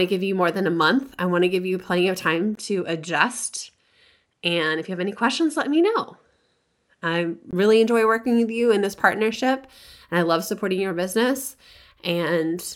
to give you more than a month. I want to give you plenty of time to adjust. And if you have any questions, let me know. I really enjoy working with you in this partnership, and I love supporting your business. And